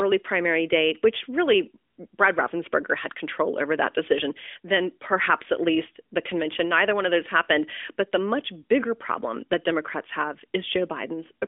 early primary date, which really Brad Raffensperger had control over that decision, then perhaps at least the convention. Neither one of those happened. But the much bigger problem that Democrats have is Joe Biden's